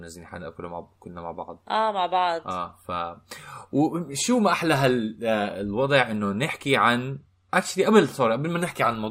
منزلين حلقه كنا مع كنا مع بعض اه مع بعض اه ف وشو ما احلى هالوضع آه، انه نحكي عن اكشلي قبل سوري قبل ما نحكي عن